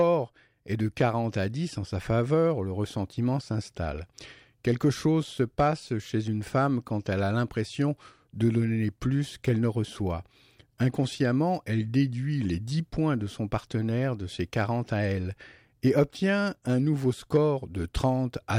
score et de 40 à 10 en sa faveur, le ressentiment s'installe. Quelque chose se passe chez une femme quand elle a l'impression de donner plus qu'elle ne reçoit. Inconsciemment, elle déduit les 10 points de son partenaire de ses 40 à elle et obtient un nouveau score de 30 à